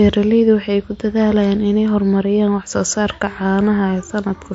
Beeraleydu waxay ku dadaalaan inay horumariyaan wax soo saarka caanaha sannad